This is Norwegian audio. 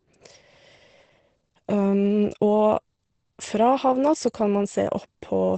Og fra havna så kan man se opp på